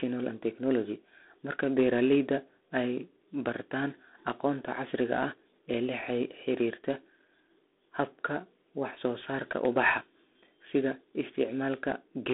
and technology marka beeraleyda aay bartaan aqoonta casriga ee la xariirta habka wax soo saarka ubaxa, sida isticmaalka